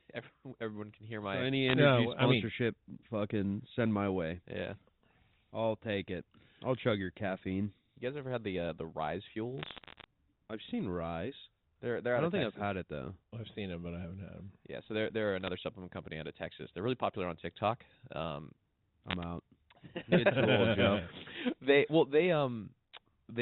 everyone can hear my So any energy No, I mean- sponsorship, fucking send my way. yeah. I'll take it. I'll chug your caffeine. You guys ever had the uh, the rise fuels? I've seen Rise. They're they're out I don't of think Texas. I've had it though. I've seen them, but I haven't had them. Yeah, so they're they're another supplement company out of Texas. They're really popular on TikTok. Um, I'm out. It's old, Joe. they well they um